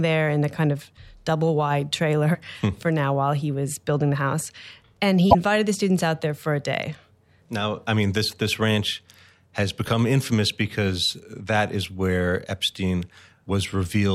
there in a kind of double wide trailer hmm. for now while he was building the house. And he invited the students out there for a day. Now, I mean, this, this ranch has become infamous because that is where Epstein was revealed